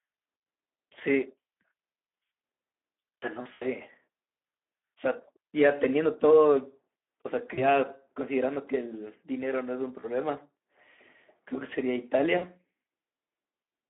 Sí, pero no sé. O sea, ya teniendo todo, o sea, que ya considerando que el dinero no es un problema, creo que sería Italia.